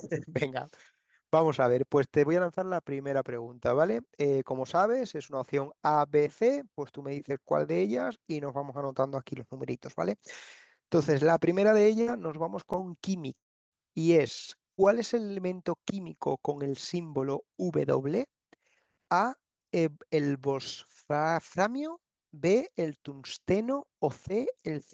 Venga, vamos a ver. Pues te voy a lanzar la primera pregunta, ¿vale? Eh, como sabes, es una opción A, B, C. Pues tú me dices cuál de ellas y nos vamos anotando aquí los numeritos, ¿vale? Entonces, la primera de ellas nos vamos con química y es, ¿cuál es el elemento químico con el símbolo W A, eh, el wolframio, B, el tungsteno o C, el